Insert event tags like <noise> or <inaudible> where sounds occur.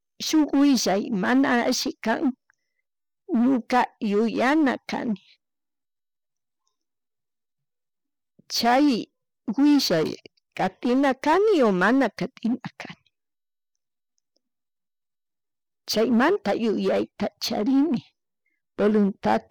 Shun willay man aalli kan, <noise> ñuka yuyana kani, <noise> chay willay katina kani, o mana katinakani <noise> chaymanta yuyayta charini <noise> voluntadta